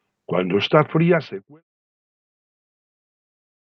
Cuando está fría se cuela y se adiciona a la masa.